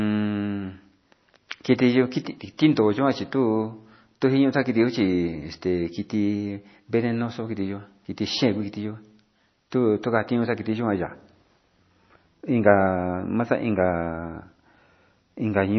kiti yo kindo yuan chitu yunjan kituña chi este venenoxo kiti yuan kiti xhee yo'o kiti yuan nduu tuka xhinio kiti yoan, ya'a inka maxa inka inka inka